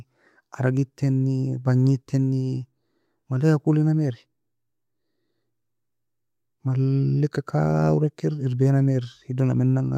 aragird teni bagnid teni malae ka kuli namie ire. Maleika kawra ekir erbiae namei hidu namina anga